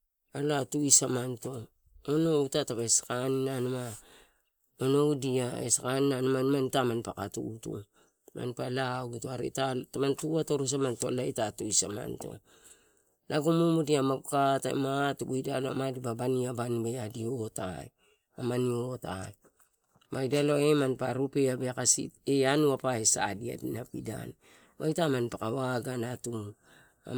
Ala tuisamanta, onou ita tape sakanina, nima eloudia sakanina aniani manpa lao gito ma ita manpa ka tutu, are ita tamani tu atoro samanito lago mumudia magu kae atae ma atugu dipa baniabanibea adi otai, aman otai ma idai ia eh manpa rupe abea kasi ena padani anua pae sadia, ita manpa wagana tu,